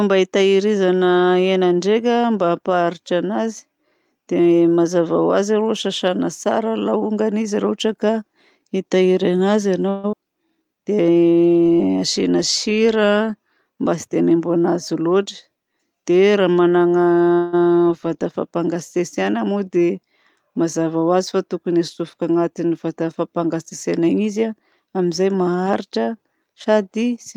fomba hitahirizana hena ndraika mba hampaharitra anazy dia mazava ho azy aloha sasàna tsara alongany izy. Raha ohatra ka hitahiry anazy ianao dia asiana sira mba tsy dia ahamaimbo anazy loatra dia raha manana vata fampangatsiatsiahana moa dia mazava ho azy fa tokony hatsofoka agnaty ny vata fampangatsiatsiahana iny izy amin'izay maharitra sady tsy